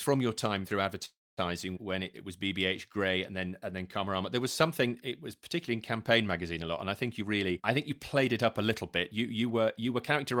from your time through advertising when it, it was BBH Grey and then and then Karmarama. There was something it was particularly in campaign magazine a lot and I think you really I think you played it up a little bit. You you were you were characterized